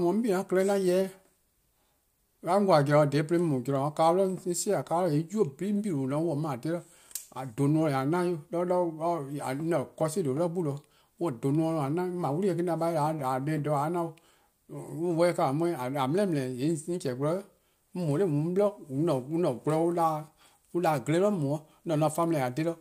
mu-a mu-' 'on 'bei'-a klehkpeh 'an yeh-dih-a 'o 'dih, 'on 'wluh :dha :daa 'zorn dhih 'de 'on mu-a kao' 'bli 'de 'on 'si-a 'kao' 'bli dih zorn :dao', :yee' 'nynuu: :nyne-: 'dekorn: 'on 'bei' :on :ne-a 'de :yee' :a 'dhe dih, :a dhen nomor :yee' :a na 'o. 'de 'an cusin :due' 'bli 'gbu. On dhen nomor 'i :a 'na, 'on 'ble 'wli-eh 'de 'da, a 'yle :a 'ye deh dhen :a 'ye na 'o, on welcome 'on 'weh, :a dele: deleeee: :yee' 'on chehn gwlor :dhie', 'on mu 'de 'on 'bli 'an :gwlor an 'da-dih-a' gle 'bli 'on mu 'de, 'on mor-: 'dekorn: 'an family :a :dhe 'dih,